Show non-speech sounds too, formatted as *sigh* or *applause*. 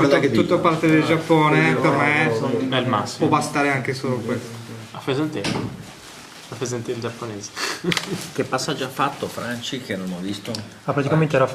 れだけ Tutto, でいい tutto parte del Giappone per me È il massimo. può bastare anche solo questo. A Fesentino rappresenta il giapponese. *laughs* che passaggio ha fatto Franci che non ho visto? Ha ah, praticamente